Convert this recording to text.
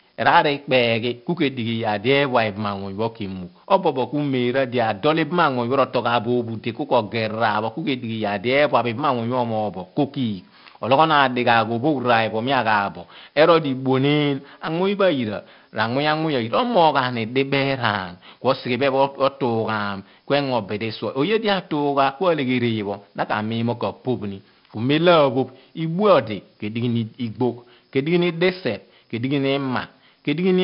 ikpeeghi kube digh yaar di ephua ibaama muny pho ke mugh obobo ku meerah di adoo̱l ibama muny pho ke mugh obobo ku meerah di adoo̱l ibama muny pho ro too̱l ghaa bo ophuu deh kuko geh ŕaar pho ku ke dighi iyaar di eephua pho ibaam manmuny pho omoogh bo ko kiigh ologhonaan dighaagh ophoogh raar pho i phen pho mia ghaap bo erool di iḇueneeen anmuny pho ayira ra|muny a muny pho a yira omooghaani dibeeraan kuo sighe iphan pho otughaam. Kuengo bidi suor oye di atugha kua legheri iipho na ka minin mo ka phoop ni ku mem lo a phoop i ḏue odi ke dighi ni diigboogh, kedighini diseph kedighini. Ima, kedighini